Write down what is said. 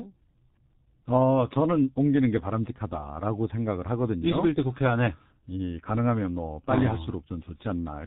어, 저는 옮기는 게 바람직하다라고 생각을 하거든요. 21대 국회 안에. 이 가능하면 뭐 빨리 어. 할수록 좀 좋지 않나